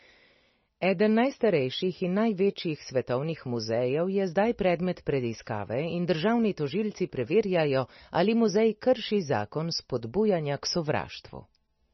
Eden najstarejših in največjih svetovnih muzejev je zdaj predmet preiskave in državni tožilci preverjajo, ali muzej krši zakon spodbujanja k sovraštvu.